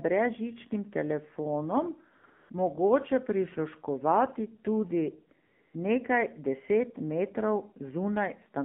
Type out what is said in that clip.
brezžičnim telefonom mogoče prisluškovati tudi nekaj deset metrov zunaj